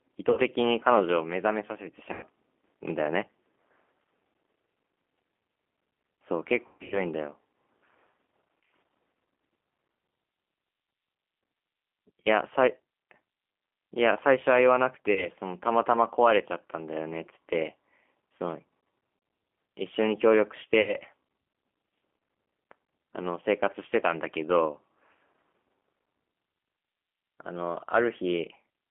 意図的に彼女を目覚めさせてしまうんだよね。そう、結構ひどいんだよ。いや、さい、いや、最初は言わなくて、その、たまたま壊れちゃったんだよね、つって、その、一緒に協力して、あの、生活してたんだけど、あの、ある日、